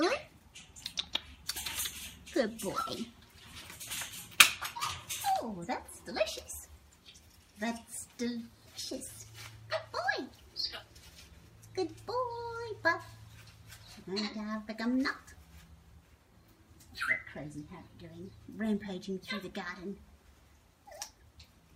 go. Good boy. Oh, that's delicious. That's delicious. Good boy. Good boy, Buff. I'm to have a nut. what Crazy Harry doing, rampaging through the garden.